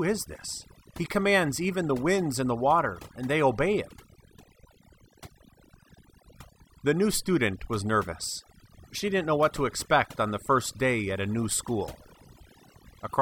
is this? He commands even the winds and the water, and they obey him. The new student was nervous. She didn't know what to expect on the first day at a new school. Across